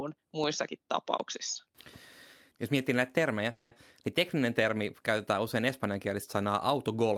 muissakin tapauksissa. Jos miettii näitä termejä, niin tekninen termi käytetään usein espanjankielistä sanaa autogolpe,